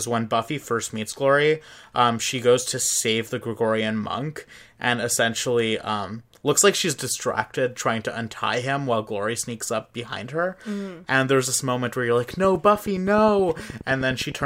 when Buffy first meets Glory. Um, she goes to save the Gregorian monk and essentially um, looks like she's distracted trying to untie him while Glory sneaks up behind her. Mm-hmm. And there's this moment where you're like, no, Buffy, no. And then she